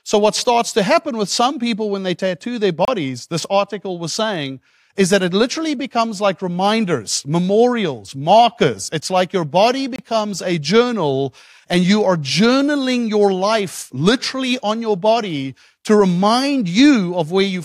So, what starts to happen with some people when they tattoo their bodies, this article was saying, is that it literally becomes like reminders, memorials, markers. It's like your body becomes a journal and you are journaling your life literally on your body to remind you of where you've